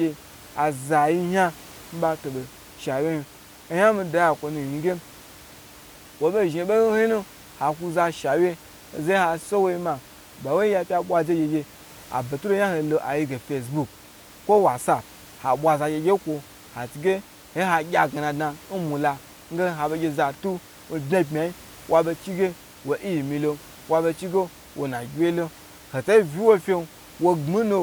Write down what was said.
ngye aza ba to bo shawye nyin oyan mida okwo nu nyi ge, kwo bo zhni bo hn hn nu haku za shawye nho ye ha so wo nyi ma, ba wai fya bwa je gyegye abeturu n nya ho lolo ayege facebok kwo watsap habwa za gye gye nkwo achige hoye ha gye agnana dna n namula nge habe gye za tu nbya bya yi ntuge wo ilimilo, ntuge wona gyiwye lo hoto viwo fen wogbni nao